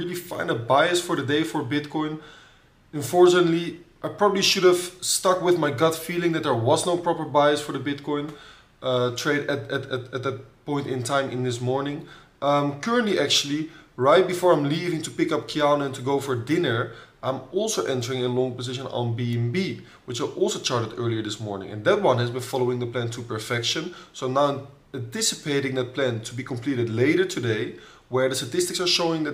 really find a bias for the day for Bitcoin. Unfortunately, I probably should have stuck with my gut feeling that there was no proper bias for the Bitcoin uh, trade at, at, at, at, that point in time in this morning. Um, currently, actually, right before I'm leaving to pick up Kiana and to go for dinner, I'm also entering a long position on BNB, which I also charted earlier this morning. And that one has been following the plan to perfection. So now anticipating that plan to be completed later today where the statistics are showing that